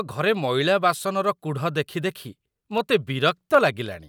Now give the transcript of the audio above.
ଘରେ ମଇଳା ବାସନର କୁଢ଼ ଦେଖି ଦେଖି ମୋତେ ବିରକ୍ତ ଲାଗିଲାଣି।